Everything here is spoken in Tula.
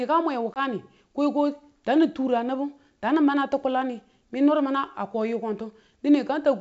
ka ne wukani e ko tani tura nibu ta ni min naba tikulange ni ni muru nama a ko yi kon tu dine kang ka